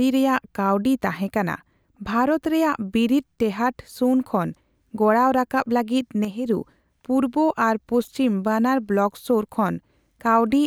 ᱨᱮᱭᱟᱜ ᱠᱟᱹᱣᱰᱤ ᱛᱟᱦᱮᱸ ᱠᱟᱱᱟ ᱵᱷᱟᱨᱚᱛ ᱨᱮᱭᱟᱜ ᱵᱤᱨᱤᱫ ᱴᱮᱦᱟᱴ ᱥᱩᱱ ᱠᱷᱚᱱ ᱜᱚᱲᱟᱣ ᱨᱟᱠᱟᱵ ᱞᱟᱹᱜᱤᱫ ᱱᱮᱦᱚᱨᱩ ᱯᱩᱨᱵᱚ ᱟᱨ ᱯᱚᱥᱪᱤᱢ ᱵᱟᱱᱟᱨ ᱵᱞᱚᱠ ᱥᱳᱨ ᱠᱷᱚᱱ ᱠᱟᱹᱣᱰᱤ